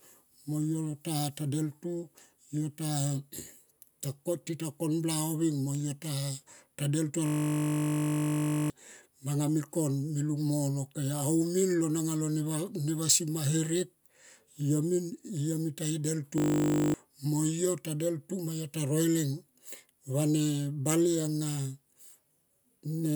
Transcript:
mo yo tota deltu ta tita conbla ohveng. Tadeltu alo ma me kon me lung mo lo kehe. Okaun min ne vasima herek yo min, yo mita deltu mo yo ta roileng va bale anga e